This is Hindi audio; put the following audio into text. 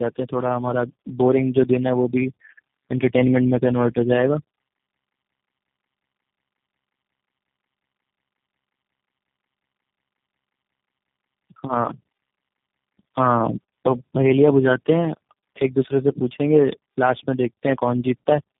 बुझाते हैं थोड़ा हमारा बोरिंग जो दिन है वो भी एंटरटेनमेंट में कन्वर्ट हो जाएगा हाँ हाँ प- पहेलियाँ बुझाते हैं एक दूसरे से पूछेंगे लास्ट में देखते हैं कौन जीतता है